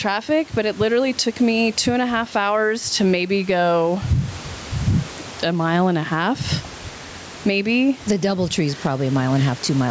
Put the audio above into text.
traffic, but it literally took me two and a half hours to maybe go a mile and a half. Maybe the double tree is probably a mile and a half, two miles